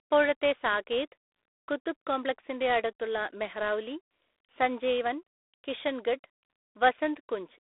ഇപ്പോഴത്തെ സാകേത്, കുതുബ് കോംപ്ലക്സിന്റെ അടുത്തുള്ള മെഹ്രൗലി, സഞ്ജയ് വൻ, കിഷൻഗഡ്, വസന്ത് കുഞ്ച്